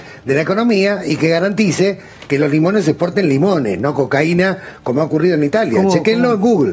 de la economía y que garantice que los limones exporten limones, no cocaína, como ha ocurrido en Italia. Chequenlo en Google.